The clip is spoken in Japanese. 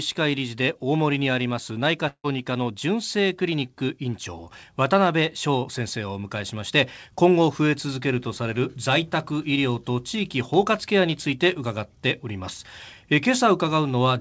師会理事で大森にあります内科児科の純正クリニック院長渡辺翔先生をお迎えしまして今後増え続けるとされる在宅医療と地域包括ケアについて伺っておりますえ今朝伺うのは